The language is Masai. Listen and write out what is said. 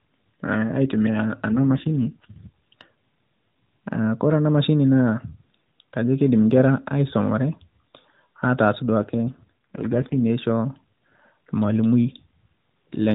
aitumiya ena machine kure ena mashini naa keidim inkera aisumare atas duoake ilkasin oishoo olmalimui